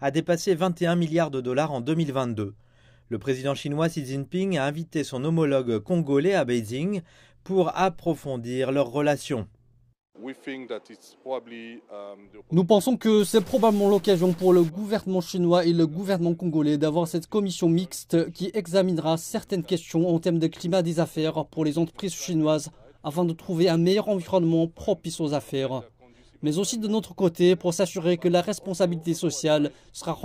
a dépassé 21 milliards de dollars en 2022. Le président chinois Xi Jinping a invité son homologue congolais à Beijing pour approfondir leurs relations. Um, Nous pensons que c'est probablement l'occasion pour le gouvernement chinois et le gouvernement congolais d'avoir cette commission mixte qui examinera certaines questions en termes de climat des affaires pour les entreprises chinoises afin de trouver un meilleur environnement propice aux affaires mais aussi de notre côté pour s'assurer que la responsabilité sociale sera